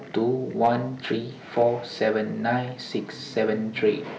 two one three four seven nine six seven three